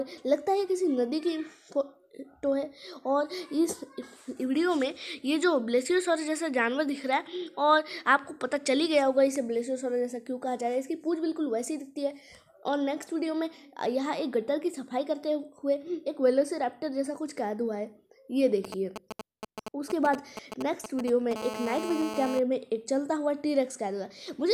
लगता है किसी नदी की तो है और इस वीडियो में ये जो सौर जैसा जानवर दिख रहा है और आपको पता चल ही गया होगा इसे ब्लेसियोसॉरस जैसा क्यों कहा जा रहा है इसकी पूछ बिल्कुल वैसी दिखती है और नेक्स्ट वीडियो में यहाँ एक गटर की सफाई करते हुए एक वेलोसिराप्टर जैसा कुछ कैद हुआ है ये देखिए उसके बाद नेक्स्ट वीडियो में एक नाइट विजन कैमरे में एक चलता हुआ रेक्स कैद हुआ मुझे